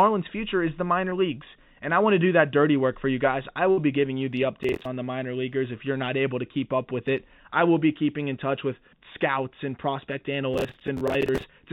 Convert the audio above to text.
Marlins' future is the minor leagues. And I want to do that dirty work for you guys. I will be giving you the updates on the minor leaguers if you're not able to keep up with it. I will be keeping in touch with scouts and prospect analysts and writers to